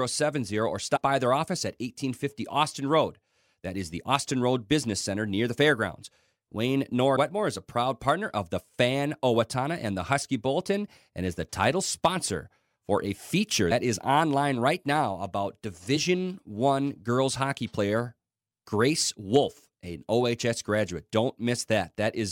4070 or stop by their office at 1850 Austin Road. That is the Austin Road Business Center near the fairgrounds. Wayne Nord Wetmore is a proud partner of the Fan Owatonna and the Husky Bulletin and is the title sponsor for a feature that is online right now about Division One girls hockey player Grace Wolf, an OHS graduate. Don't miss that. That is